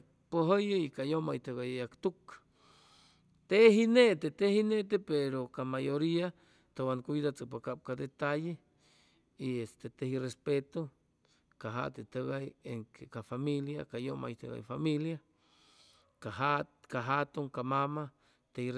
pʉjʉyʉ y ca yʉmʉ tʉgay hʉy yagtucʉ teji nete teji nete pero ca mayoria tʉwan cuidachʉcpa cap ca detalle y este teji respetu ca jate tʉgay en que ca familia ca yʉmaytʉgay familia ca jatʉŋ, ca mama tey